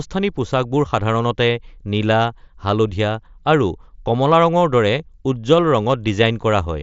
ৰাজস্থানী পোছাকবোৰ সাধাৰণতে নীলা, হালধীয়া আৰু কমলা ৰঙৰ দৰে উজ্জ্বল ৰঙত ডিজাইন কৰা হয়।